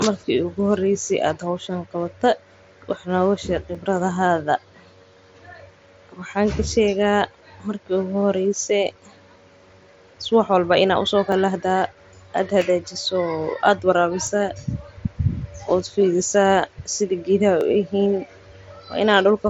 marki ugu horeysey ad hawshan qawata wax nooga sheg QIbradahada, maxan ka shega marki ugu horeysey suwax walba ina u sookalahda aad hagajiso, aad warabisa ood fiirisa sida geedaha u egyihin waa ina dulka